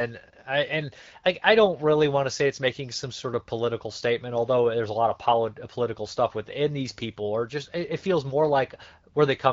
and I, and I, I don't really want to say it's making some sort of political statement, although there's a lot of polit- uh, political stuff within these people, or just it, it, feels more like where they come